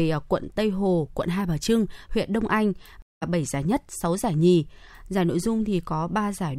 ờ, quận Tây Hồ, quận Hai Bà Trưng, huyện Đông Anh 7 giải nhất, 6 giải nhì. Giải nội dung thì có 3 giải